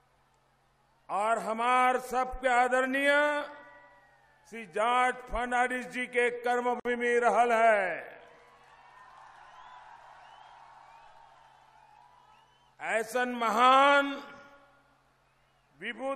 और हमार सबके आदरणीय श्री जॉर्ज फर्नांडिस जी के कर्मभूमि रहल है ऐसन महान विभूति